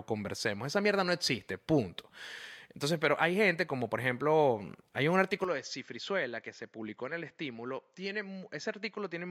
conversemos. Esa mierda no existe, punto. Entonces, pero hay gente como, por ejemplo, hay un artículo de Cifrizuela que se publicó en El Estímulo. Tiene, ese artículo tiene